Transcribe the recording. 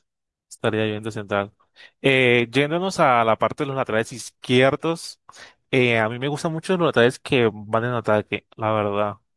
estaría bien de central. Eh, yéndonos a la parte de los laterales izquierdos, eh, a mí me gustan mucho los laterales que van en ataque, la verdad.